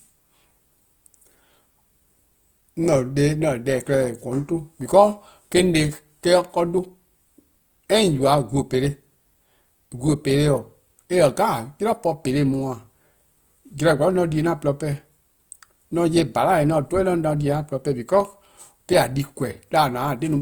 deh klehkpeh :eh :korn-a 'on 'ton, because eh-: 'on 'de-a 'dhu, 'en :on yubo-a glu-peleh, glu-peleh-: 'dekorn: 'yli-po :peleh 'jeh-neh: :daa-:, zorn zen zorn bo :mor 'on di-eh 'an :porluh 'pehn-dih, :mor 'on 'ye :bhala'-eh 'on dhe-eh 'yli 'on di-eh 'an :porluh pehn-' dih, because eh-: :a di :weh, ti :a :ne-a 'de :a 'de 'i